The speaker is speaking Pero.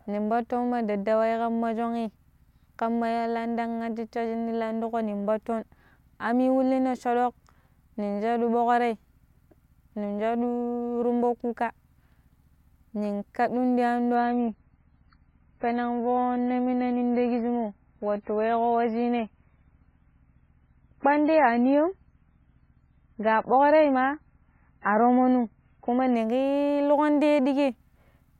nin patton ma daddawai kamma shuing kamma yala ɗang anjittai shinne lanɗuko nin patton ammi wullina sho ɗok nin shaɗu ɓokrai nin sha ɗu rumbo kuka nin kaɗun ti anɗo ammi penen foonna minai nin tei kishimo wattu wei ko wucinai kpanɗe a niyam ga ɓokrai ma a tomonum kuma ni ƙillikon taya ɗike